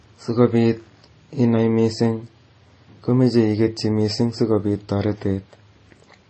Sikobit inai eng missing komeche iketyi missing sikobit torete.